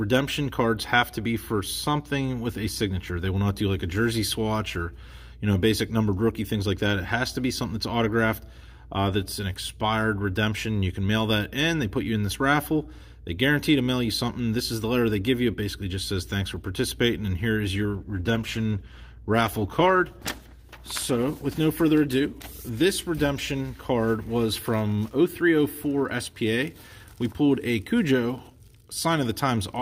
redemption cards have to be for something with a signature. They will not do like a jersey swatch or, you know, basic numbered rookie, things like that. It has to be something that's autographed, uh, that's an expired redemption. You can mail that in. They put you in this raffle. They guarantee to mail you something. This is the letter they give you. It basically just says, thanks for participating, and here is your redemption raffle card. So, with no further ado, this redemption card was from 0304 SPA. We pulled a Cujo Sign of the Times